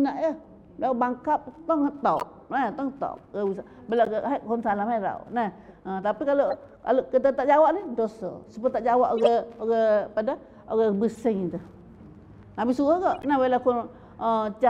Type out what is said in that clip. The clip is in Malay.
sunat ya. Dah bangkap tengah tahu nah, ha, tolong stop. Eh, bila orang salam hai rau. Nah, ha, tapi kalau kalau kita tak jawab ni dosa. Sebab tak jawab orang orang pada orang besing tu. Nabi suruh ke? Nah, bila kon ha,